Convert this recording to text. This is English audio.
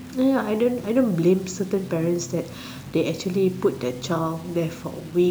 ya I don't I don't blame certain parents that they actually put their child there for a week